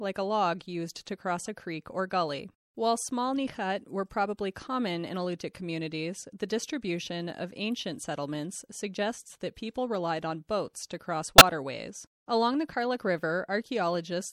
like a log used to cross a creek or gully. While small nihut were probably common in Alutiiq communities, the distribution of ancient settlements suggests that people relied on boats to cross waterways. Along the Karluk River, archaeologists